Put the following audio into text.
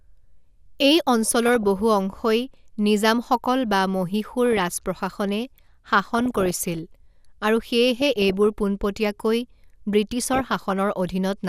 এই অঞ্চলৰ বহু অংশই নিজামসকল বা মহীশূৰ ৰাজ প্ৰশাসনে শাসন কৰিছিল আৰু সেয়েহে এইবোৰ পোনপটীয়াকৈ ব্ৰিটিছৰ শাসনৰ অধীনত